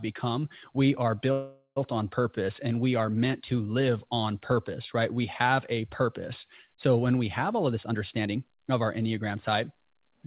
become. We are built on purpose and we are meant to live on purpose, right? We have a purpose. So when we have all of this understanding of our Enneagram type,